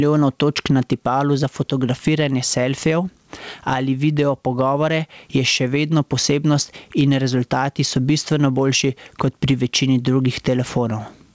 milijonov točk na tipalu za fotografiranje selfijev ali video pogovore je še vedno posebnost in rezultati so bistveno boljši kot pri večini drugih telefonov.